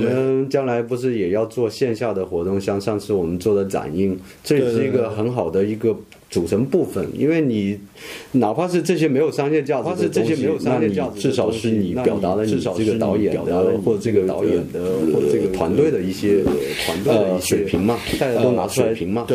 们将来不是也要做线下的活动？像上次我们做的展映，这是一个很好的一个组成部分。因为你哪怕是这些没有商业价值的东西，那你至少是你表达了你这个导演的或这个呃呃团队的一些呃水平嘛。大家都拿出来。对，